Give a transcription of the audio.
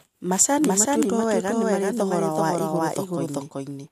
Macani matuĩtwo wega nĩmarĩ thogora wa igũrũ thokoinĩ.